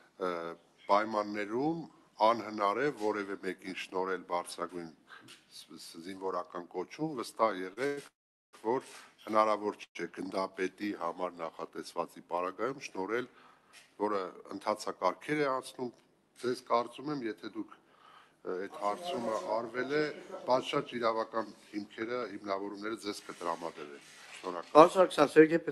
պայմաններում անհնար է որևէ մեկին շնորել բարձրագույն զինվորական կոչում, վստահ եղեք, որ հնարավոր չէ գնդապետի համար նախատեսվածի պարագայում շնորել, որը ընդհանցակարգեր է անցնում Ձեզ կարծում եմ, եթե դուք այդ հարցումը արվել է, պատշաճ իրավական հիմքերը, հիմնավորումները ձեզ կտրամադրվեն։ Շնորհակալ։ Սերգեյ